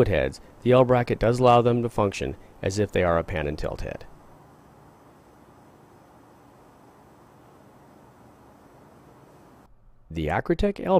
heads, the L bracket does allow them to function as if they are a pan and tilt head. The Acratech L